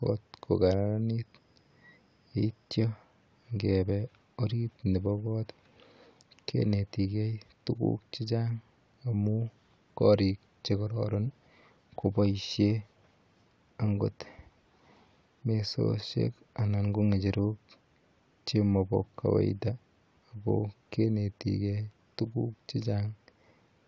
koot kokararanit yeityo ngebe oriit nebo koot kinetikei tukuk chechang amun korik chekororon koboishen angot mesoshek anan ko ngecherok chemobo kawaida ak ko kinetike tukuk chechang